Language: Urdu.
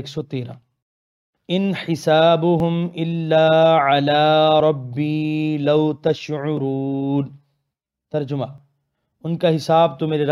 ایک سو تیرہ ان تشعرون ترجمہ ان کا حساب تو میرے